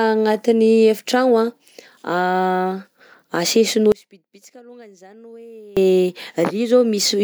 agnatiny efi-tragno: asesinao tsy bitibitika alongany zany hoe rÿ zao misy